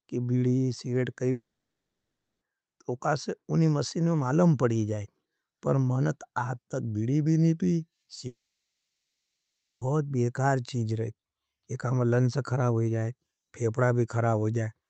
कि बीडी, सिगरेट काई तो कासे उनी मशीन में मालम पड़ी जाए, पर मनत आथ तक बीडी भी नहीं पी, बहुत बेकार चीज रहे, ये काम लंस ख़रा हो जाए, फेप करते